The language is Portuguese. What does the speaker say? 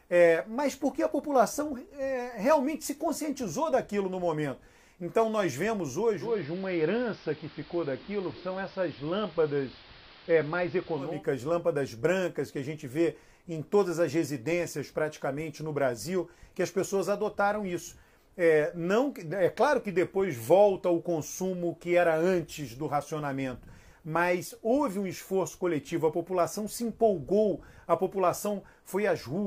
é, mas porque a população é, realmente se conscientizou daquilo no momento. Então nós vemos hoje uma herança que ficou daquilo, são essas lâmpadas é, mais econômicas, lâmpadas brancas que a gente vê em todas as residências praticamente no Brasil, que as pessoas adotaram isso. É, não, é claro que depois volta o consumo que era antes do racionamento, mas houve um esforço coletivo, a população se empolgou, a população foi às ruas,